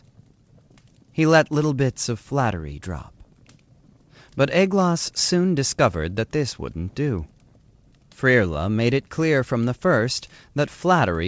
He let little bits of flattery drop. But Aeglas soon discovered that this wouldn't do. Frirla made it clear from the first that flattery